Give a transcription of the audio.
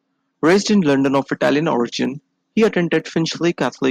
Raised in London of Italian origin, he attended Finchley Catholic